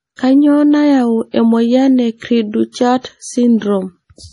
Kanyio nayau emoyian e cru du chat syndrome?